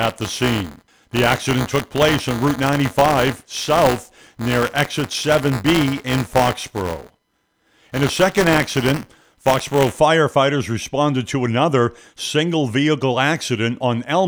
at the scene. The accident took place on Route 95 South near Exit 7B in Foxborough. In a second accident, Foxborough firefighters responded to another single vehicle accident on Elm